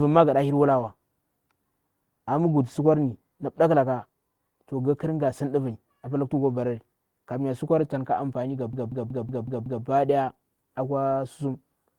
ndum ma nga da nher wula wa ama mngu wutu sikwarni mda kla ka toh ng ka nkur nga nga simdivini apa luktu barari kamanya sikwar tan nka amfani ga ba daya akwa